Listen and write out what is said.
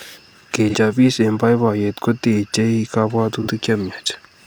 Kechopis eng boiboiyet kotechei kapwotutik chemiach